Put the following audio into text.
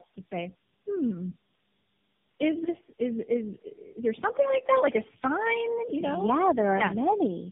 to say, hmm, is this is is is there something like that like a sign you know yeah there are yes. many